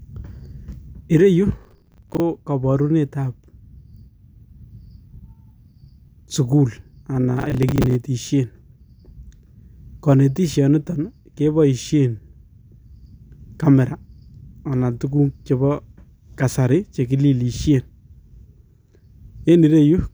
Ireyu ko kaborunetab sukul anan elikinetishe. Konetishanitok keboisie camera anan tuguk chebo kasari chekililishen. Enire yu